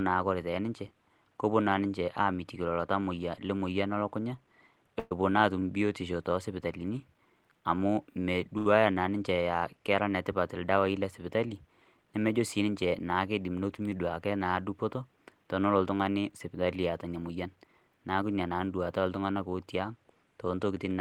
naa ore teninche kepuo naa ninche amitiki lelo tamoyiaa lemoyian ee lukunya epuo naa atum biotisho too sipitalini amuu meduaya naa ninche aa kera netipat ildawai lesipitai nemejo naa sinche kiidim netumi duoo akee naa dupoto tenelo oltung'ani sipitali eeta ina moyian neeku ina naa nduata oltung'anak ooti ang' toontokiting'